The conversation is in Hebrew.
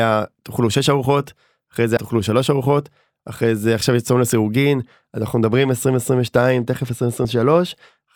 היה, תאכלו 6 ארוחות, אחרי זה תאכלו 3 ארוחות. אחרי זה עכשיו יש צום לסירוגין, אז אנחנו מדברים 2022, תכף 2023,